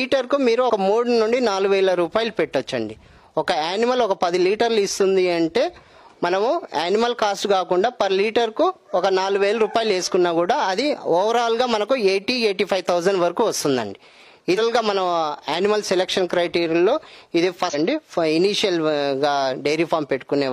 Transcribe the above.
లీటర్కు మీరు ఒక మూడు నుండి నాలుగు వేల రూపాయలు పెట్టొచ్చండి ఒక యానిమల్ ఒక పది లీటర్లు ఇస్తుంది అంటే మనము యానిమల్ కాస్ట్ కాకుండా పర్ లీటర్కు ఒక నాలుగు వేల రూపాయలు వేసుకున్నా కూడా అది ఓవరాల్గా మనకు ఎయిటీ ఎయిటీ ఫైవ్ థౌజండ్ వరకు వస్తుందండి జనరల్గా మనం యానిమల్ సెలెక్షన్ క్రైటీరియాలో ఇది ఫస్ట్ అండి ఇనీషియల్గా డైరీ ఫామ్ పెట్టుకునే